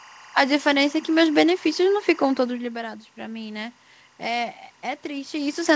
A diferença é que meus benefícios não ficam todos liberados pra mim, né? É, é triste isso, sendo que